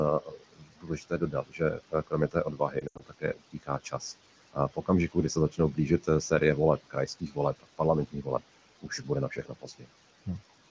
důležité dodat, že kromě té odvahy nám tak také utíká čas. V okamžiku, kdy se začnou blížit eh, série voleb, krajských voleb, pak parlamentních voleb, už bude na všechno pozdě. Hmm.